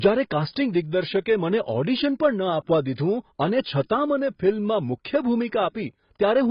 જ્યારે કાસ્ટિંગ દિગ્દર્શકે મને ઓડિશન પણ ન આપવા દીધું અને છતાં મને ફિલ્મમાં મુખ્ય ભૂમિકા આપી, ત્યારે